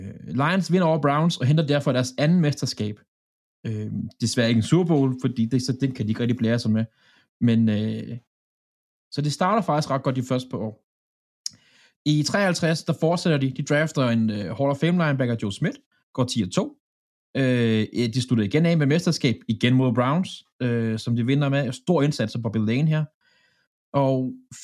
Lions vinder over Browns og henter derfor deres anden mesterskab Øh, desværre ikke en Super Bowl, fordi det, så den kan de ikke rigtig blære sig med. Men, øh, så det starter faktisk ret godt de første par år. I 53, der fortsætter de. De drafter en øh, Hall of Fame linebacker, Joe Smith, går 10-2. Øh, de slutter igen af med mesterskab, igen mod Browns, øh, som de vinder med. Stor indsats på Bill Lane her. Og